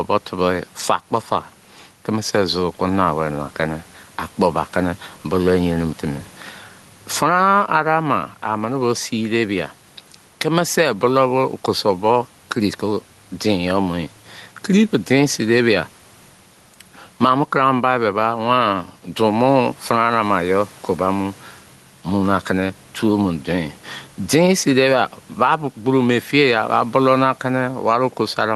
fa kpo fa fram arai ma amini bo side bia kimise bulou bo okosu o bo kirii kid diin yo muyi mi diin sin de bin mamo karamo bai be dumo fra arai ama yo ko ba bo oborom efiye ya ba bolu ni akini wari okosa arau